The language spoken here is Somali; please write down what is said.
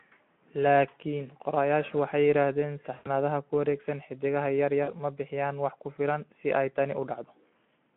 Laakiin qorayaashu waxay yiraahdeen saxanadaha ku wareegsan xiddigaha yar yar ma bixiyaan wax ku filan si ay tani u dhacdo.